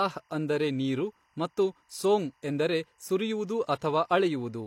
ದಾಃ ಅಂದರೆ ನೀರು ಮತ್ತು ಸೋಙ್ ಎಂದರೆ ಸುರಿಯುವುದು ಅಥವಾ ಅಳೆಯುವುದು.